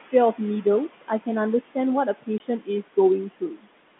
fear of needles I can understand what a patient is going through